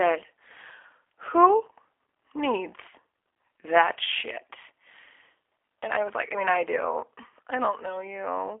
said, Who needs that shit? And I was like, I mean, I do. I don't know you.